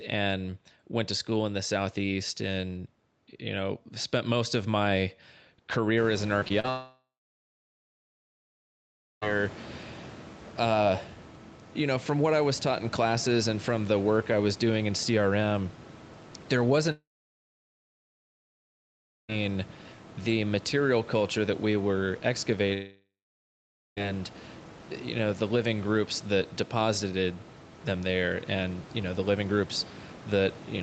and went to school in the Southeast and, you know, spent most of my career as an archaeologist where uh you know from what i was taught in classes and from the work i was doing in crm there wasn't between the material culture that we were excavating and you know the living groups that deposited them there and you know the living groups that you